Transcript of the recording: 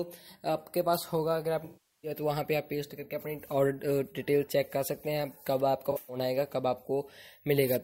आपके पास होगा अगर आपने तो वहाँ पर पे आप पेस्ट करके अपनी ऑर्डर डिटेल चेक कर सकते हैं कब आपका फ़ोन आएगा कब आपको मिलेगा तो